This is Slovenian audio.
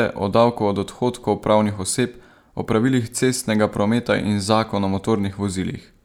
o davku od odhodkov pravnih oseb, o pravilih cestnega prometa in zakon o motornih vozilih.